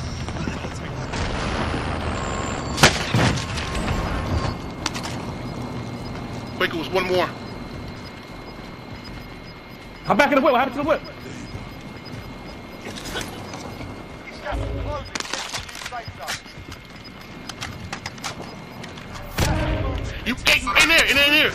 Quick, it was one more. I'm back in the whip. What happened to the whip? You in, in there, in there, in there.